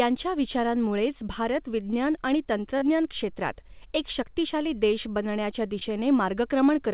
यांच्या विचारांमुळॆच भारत विज्ञान आणि तंत्रज्ञान क्षेत्रात एक शक्तिशाली देश बनण्याच्या दिशेने मार्गक्रमण